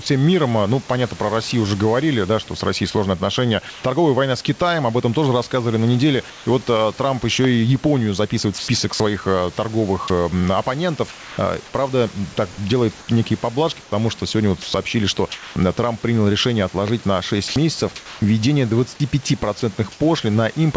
всем миром. Э, ну, понятно, про Россию уже говорили, да, что с Россией сложные отношения. Торговая война с Китаем, об этом тоже рассказывали на неделе. И вот Трамп еще и Японию записывает в список своих торговых оппонентов. Правда, так делает некие поблажки, потому что сегодня вот сообщили, что Трамп принял решение отложить на 6 месяцев введение 25% пошлин на импорт